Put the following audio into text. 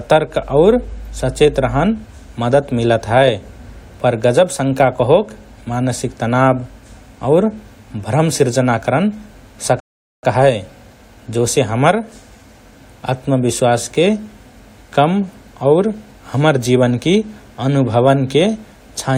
सतर्क और सचेत रहन मद्दत मिलत हए । पर गजब शङ्का कहोक मानसिक तनाव और भ्रम सिर्जना करन सक्हए जोसे हमर आत्मविश्वासके कम और हमर जीवनकि अनुभवन्के